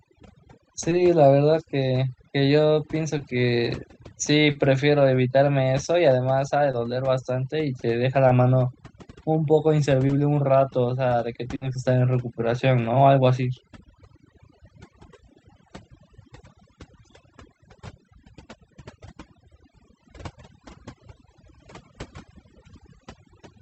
sí, la verdad que, que yo pienso que sí, prefiero evitarme eso y además ha de doler bastante y te deja la mano un poco inservible un rato, o sea, de que tienes que estar en recuperación, ¿no? Algo así.